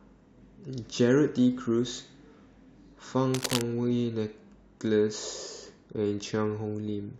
Gerald De Cruz Fang Kuo Wei Nicholas and Cheang Hong Lim